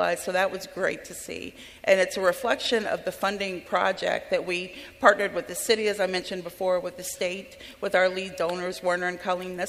so that was great to see. And it's a reflection of the funding project that we partnered with the city, as I mentioned before, with the state, with our lead donors, Werner and Colleen